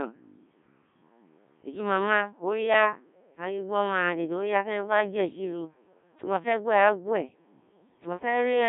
ejuma a wa gin gbe o̱ma ghan dede kenekun ra gue̱ ro, ti o ma fe̱ gue̱ ra gue̱, ti oma fe̱ ré